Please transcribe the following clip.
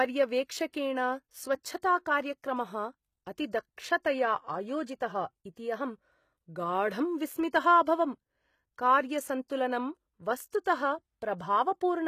पर्यवेक्षकेण स्वच्छताकार्यक्रमः अतिदक्षतया आयोजितः इति अहं गाढं विस्मितः अभवम्, कार्यसन्तुलनं वस्तुतः प्रभावपूर्णम्